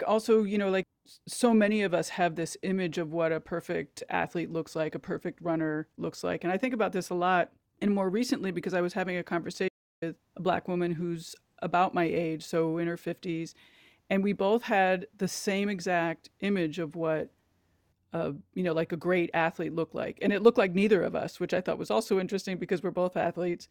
also, you know, like so many of us have this image of what a perfect athlete looks like, a perfect runner looks like. And I think about this a lot. And more recently, because I was having a conversation with a black woman who's about my age, so in her 50s, and we both had the same exact image of what uh, you know, like a great athlete looked like. And it looked like neither of us, which I thought was also interesting because we're both athletes.